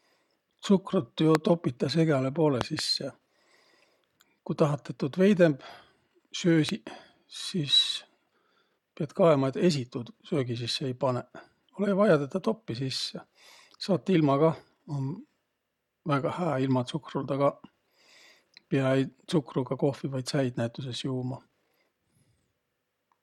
Tsukrut jo topitas egäle poolõ sisse. Ku tahat, et tuud veidemb söösiq, sis piät kaema, et esiq tuud söögi sisse ei panõq. Olõ-õi vaia tedä toppiq sisse. Saat ilma kah. Om väega hää ilma tsukruldaq kaq. Piä-äi tsukruga kohvi vai tsäid näütüses juuma.